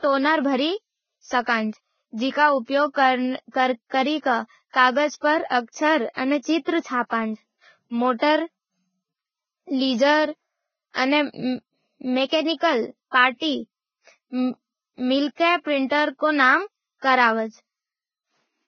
टोनर भरी रहै है, जिको उपयोग करके कागज पर अक्षर अने चित्र छापै है। मोटर, लीजर अने मेकेनिकल पार्ट मिलके प्रिंटर ने काम करावज।